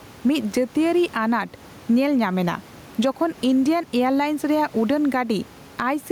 ᱢᱤᱫ ᱡᱟᱹᱛᱟᱭᱟᱹᱨᱤ ᱟᱱᱟᱴ ᱧᱮᱞ ᱧᱟᱢᱮᱱᱟ ᱡᱚᱠᱷᱚᱱ ᱤᱱᱰᱤᱭᱟᱱ ᱮᱭᱟᱨᱞᱟᱭᱮᱱᱥ ᱨᱮᱭᱟᱜ ᱩᱰᱟᱹᱱ ᱜᱟᱹᱰᱤ ᱟᱭᱹ ᱥᱤ